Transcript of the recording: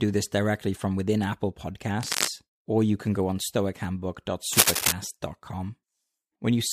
do this directly from within Apple Podcasts or you can go on stoichandbook.supercast.com. When you